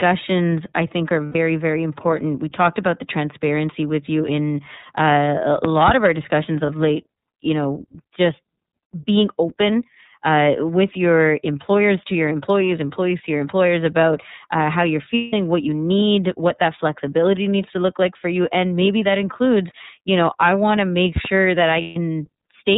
discussions i think are very very important we talked about the transparency with you in uh, a lot of our discussions of late you know just being open uh, with your employers to your employees, employees to your employers about uh, how you're feeling, what you need, what that flexibility needs to look like for you. And maybe that includes, you know, I want to make sure that I can stay